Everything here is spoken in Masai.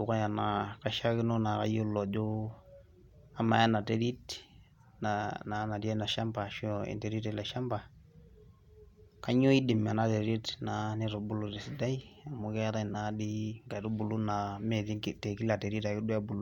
dukuya naa kaishakenoo naa kayioolo ajo, amaa ena terit naa natii ele shampa ashu enterit ele shampa, kainyioo idim ena terit naa nitubulu te sidai amu keetae naa sii, nkaitubulu naa mme te Kila terit ake duo ebulu,